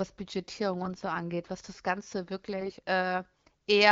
was Budgetierung und so angeht, was das Ganze wirklich äh, eher,